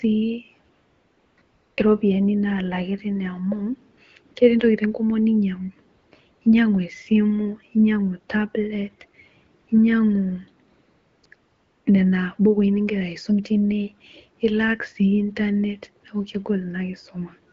sii iropiyiani naalaki tine amu ketii ntokiting kumok ninyangu inyangu esimu ,ninyangu tablet ninyangu nena bukui ningira aisum tine nilak sii internet neeku kegol ina kisuma.